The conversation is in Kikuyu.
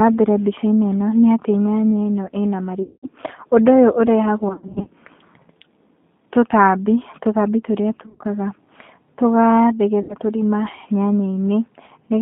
na mbere mbica-inĩ ĩno nĩ atĩ nyanya ĩno ĩna marima. Ũndũ ũyũ ũrehagwo nĩ tũtambi, tũtambi tũrĩa tũkaga tũgathegetha tũrima nyanya-inĩ nĩ